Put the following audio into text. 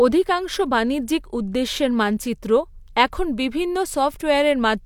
অধিকাংশ বাণিজ্যিক উদ্দেশ্যের মানচিত্র, এখন বিভিন্ন সফট্ওয়্যারের মাধ্যমে